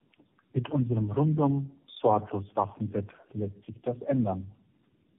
Mit unserem Rundum-Sorglos-Waffenset lässt sich das ändern.